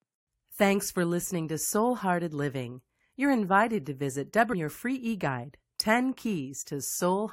Thanks for listening to Soul Hearted Living. You're invited to visit your free e guide 10 Keys to Soul